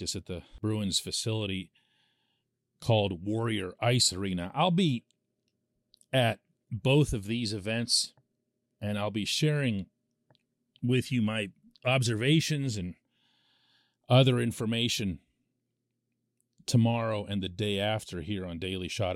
at the Bruins facility called Warrior Ice Arena. I'll be at both of these events and I'll be sharing with you my observations and other information tomorrow and the day after here on Daily Shot